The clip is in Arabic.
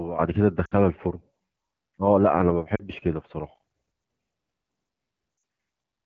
وبعد كده تدخلها الفرن اه لا انا ما بحبش كده بصراحة